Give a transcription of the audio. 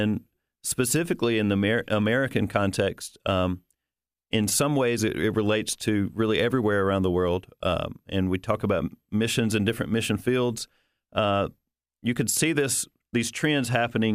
in specifically in the Amer- American context. Um, in some ways, it, it, relates to really everywhere around the world. Um, and we talk about missions and different mission fields. Uh, you could see this these trends happening